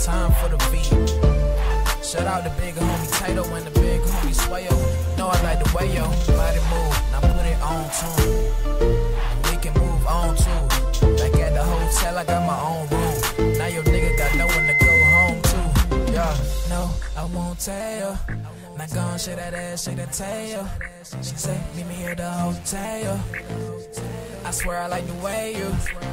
time for the beat Shout out to Big know I like the way yo body move. Now put it on tune. We can move on too. Back at the hotel, I got my own room. Now your nigga got no one to go home to. Yeah, no, I won't tell. ya. Not gon' shake that ass, shake that tail. She say, meet me at the hotel. I swear I like the way you